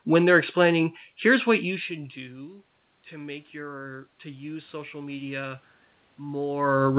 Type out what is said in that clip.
when they're explaining, here's what you should do to make your to use social media more